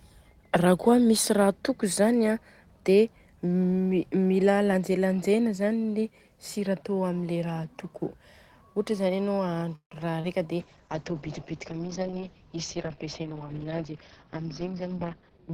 Ra kôa misy raha atoko zany an de mila lanjelanjena zany ny sira atô amin'ny raha atoko. Ohatra zany anô ahandro raha reka dia atô bitibitika mi zany i sira ampiasainô aminanjy, amzegny zany mba